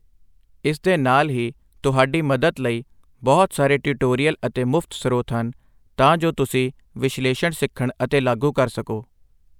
ਇਸਦੇ ਨਾਲ ਹੀ, ਤੁਹਾਡੀ ਮਦਦ ਲਈ ਬਹੁਤ ਸਾਰੇ ਟਿਊਟੋਰੀਅਲ ਅਤੇ ਮੁਫ਼ਤ ਸਰੋਤ ਹਨ ਤਾਂ ਜੋ ਤੁਸੀ ਵਿਸ਼ਲੇਸ਼ਣ ਸਿੱਖਣ ਅਤੇ ਲਾਗੂ ਕਰ ਸਕੋ I